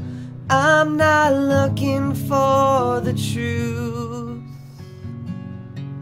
I'm not looking for the truth.